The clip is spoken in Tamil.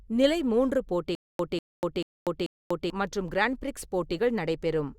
நிலை மூன்று போட்டிகளில் மற்றும் கிராண்ட் பிரிக்ஸ் போட்டிகள் நடைபெறும்.